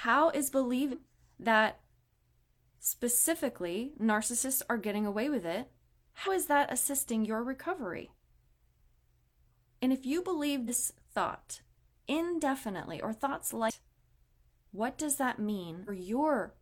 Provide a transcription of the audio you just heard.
How is believing that specifically narcissists are getting away with it? How is that assisting your recovery? And if you believed this thought indefinitely or thoughts like what does that mean your